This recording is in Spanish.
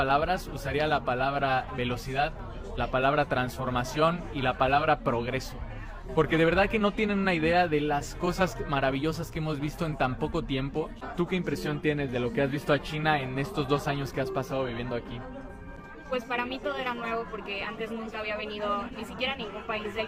palabras, usaría la palabra velocidad, la palabra transformación y la palabra progreso. Porque de verdad que no tienen una idea de las cosas maravillosas que hemos visto en tan poco tiempo. ¿Tú qué impresión tienes de lo que has visto a China en estos dos años que has pasado viviendo aquí? Pues para mí todo era nuevo porque antes nunca había venido ni siquiera a ningún país del